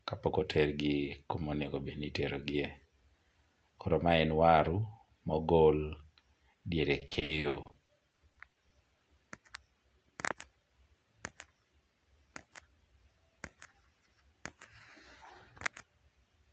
kapok otergi kuma onego obed ni iterogie. Koro mae en waru mogol diere keyo.